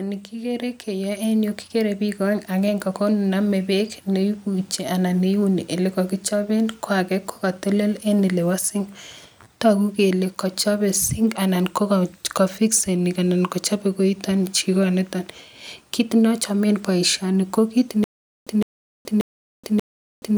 kikere keyae en yu, kikere piik aeng' aenge ko ne name peek ne ipuchi anan ne iuni ole kakichopen, ko age ko katetele en ole wasee. Tagu kole kachope [cc] sink anan ko kafikseni anan ko kachope koitan, chikanitan. Kiit ne achame poishoni ko kit ne